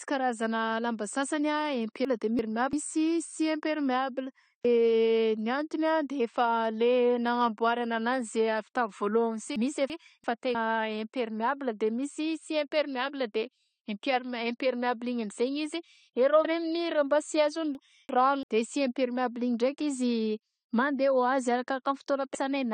karazana lamba sasany a impermeable de misy sy impermeable de ny antogny a le nagnamboarana azy avy tamy vaoloagny sy misy efa tegna impermeable de misy sy impermeable de imper- impermeable igny izy am'zegny izy hiarovany amy raha mba sy azon'ny rano de tsy impermeable igny ndraiky izy mandeha ho azy arakaraka ny fotoagna ampesana